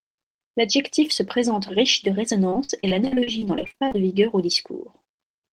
L'adjectif se présente riche de résonances, et l'analogie n'enlève pas de vigueur au discours.